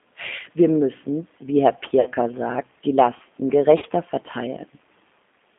Wir müssen, wie Herr Pirker sagt, die Lasten gerechter verteilen.